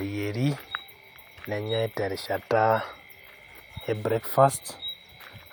nayieri nenyai terishata e breakfast